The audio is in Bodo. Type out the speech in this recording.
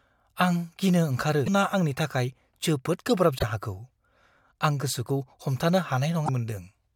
आं गिनो ओंखारो सावथुना आंनि थाखाय जोबोद गोब्राब जानो हागौ। आं गोसोखौ हमथानो हानाय बायदि मोनदों!